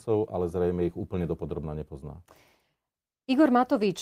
ale zrejme ich úplne dopodrobná nepozná. Igor Matovič,